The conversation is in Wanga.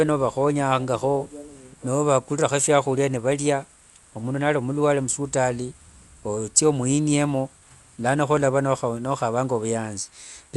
novakhonyangakho, novakaririrakho fwahulia nivalia. Omundu nali musivitali othie omuiniemo lano khuwalava nokhavanga vuyanzi.